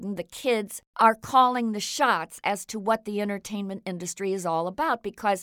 the kids are calling the shots as to what the entertainment industry is all about because